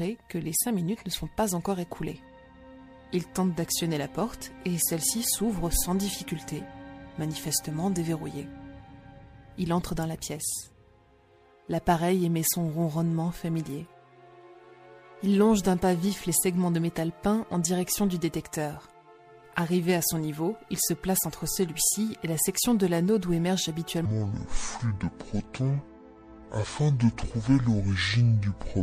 que les cinq minutes ne sont pas encore écoulées. Il tente d'actionner la porte et celle-ci s'ouvre sans difficulté, manifestement déverrouillée. Il entre dans la pièce. L'appareil émet son ronronnement familier. Il longe d'un pas vif les segments de métal peint en direction du détecteur. Arrivé à son niveau, il se place entre celui-ci et la section de l'anneau d'où émerge habituellement le flux de protons afin de trouver l'origine du